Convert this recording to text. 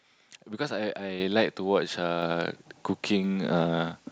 because I I like to watch uh cooking uh